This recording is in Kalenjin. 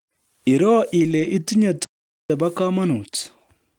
Iroo ile itinye chebo komonut